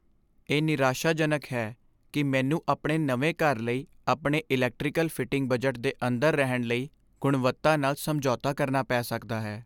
ਇਹ ਨਿਰਾਸ਼ਾਜਨਕ ਹੈ ਕਿ ਮੈਨੂੰ ਆਪਣੇ ਨਵੇਂ ਘਰ ਲਈ ਆਪਣੇ ਇਲੈਕਟ੍ਰੀਕਲ ਫਿਟਿੰਗ ਬਜਟ ਦੇ ਅੰਦਰ ਰਹਿਣ ਲਈ ਗੁਣਵੱਤਾ ਨਾਲ ਸਮਝੌਤਾ ਕਰਨਾ ਪੈ ਸਕਦਾ ਹੈ।